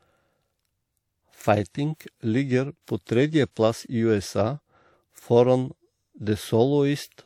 "Fighting" ligger på tredjeplass i USA, foran "The Soloist"